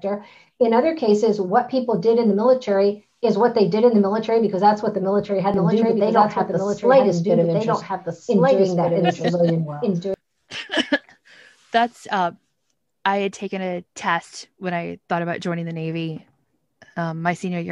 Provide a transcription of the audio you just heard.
sector in other cases what people did in the military is what they did in the military because that's what the military had them do but they don't have the slightest bit of interest in doing that in the civilian world that's uh, i had taken a test when i thought about joining the navy um, my senior year